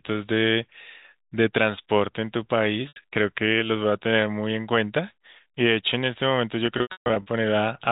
de de transporte en tu país. Creo que los voy a tener muy en cuenta. Y de hecho, en este momento yo creo que me voy a poner a, a